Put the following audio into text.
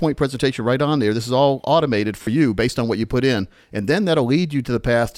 presentation right on there. This is all automated for you based on what you put in, and then that'll lead you to the path